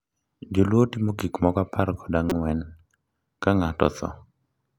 Joluo timo gik moko apar kod ang`wen ka ng`ato otho.